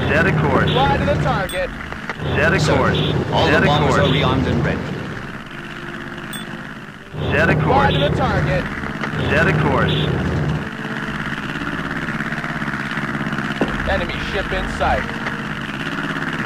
Set a course. Fly to the target. Set a course. All the bombers course. are rearmed and ready. Set a course. Fly to the target. Set a course. Enemy ship in sight.